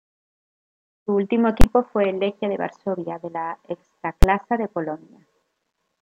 Su último equipo fue el Legia de Varsovia de la Ekstraklasa de Polonia.